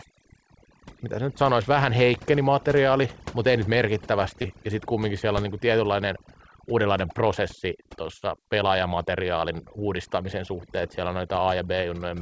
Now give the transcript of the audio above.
mitä se nyt sanoisi, vähän heikkeni materiaali, mutta ei nyt merkittävästi, ja sitten kumminkin siellä on niin kuin tietynlainen uudenlainen prosessi tuossa pelaajamateriaalin uudistamisen suhteen, että siellä on noita A- ja B-junnoja